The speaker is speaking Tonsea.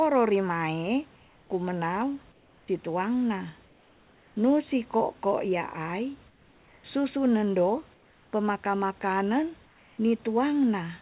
toro rimae kumenang si tuang na. nusi ko'ko yaai susu nendo pemakamakanen nitu tuang na.